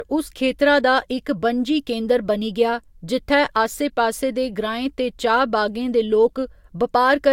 उस खेतरा दा इक बनजी केंदर बनी गेआ जित्थै आसे पासे दे ग्राएं ते चाह्‌‌ बागें दे लोक बपार